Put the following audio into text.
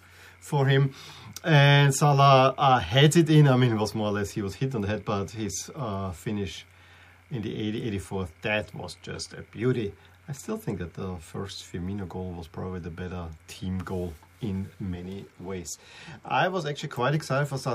for him. And Salah uh, it in. I mean, it was more or less he was hit on the head, but his uh, finish in the 80, 84th, that was just a beauty. I still think that the first Firmino goal was probably the better team goal in many ways. I was actually quite excited for